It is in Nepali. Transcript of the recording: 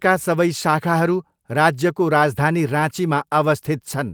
सबै शाखाहरू राज्यको राजधानी राँचीमा अवस्थित छन्।